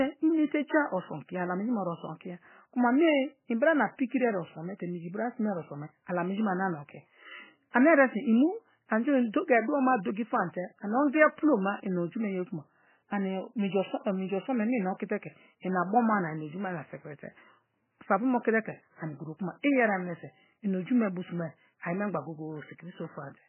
me inete ja oson okiya ala minji me oso okiya kuma mee inbrana pikirie oson me te minji bra simai oson me ala minji me ane ani okiye ane eresin i mu nnji dwo ma doki fahare ani ongi apalo ma ina oju me ye kuma ani ongi apalo ma ina oju me ye kuma ami minji oson me ani i okite ke ina bo me na ina oju me na sikirite sapo me okite ke ani gro kuma i yerie nuineso ina oju me bo sime ayi memgba go-gee sikiri fama te